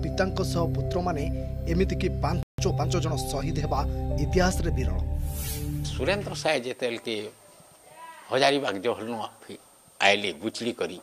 ପିତାଙ୍କ ସହ ପୁତ୍ରମାନେ ଏମିତିକି ପାଞ୍ଚ ପାଞ୍ଚ ଜଣ ଶହୀଦ ହେବା ଇତିହାସରେ ବିରଳ ସୁରେନ୍ଦ୍ର ସାଏ ଯେତେବେଳକେ ହଜାରିବାଗ ଜହଲନୁ ଆଇଲେ ବୁଚଳି କରି